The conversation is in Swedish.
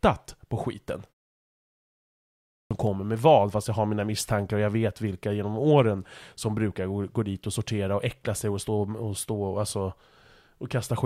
tittat på skiten. som kommer med vad, fast jag har mina misstankar och jag vet vilka genom åren som brukar gå, dit och sortera och äckla sig och stå och stå och alltså och kasta